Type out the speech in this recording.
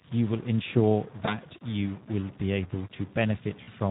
you will ensure that you will be able to benefit from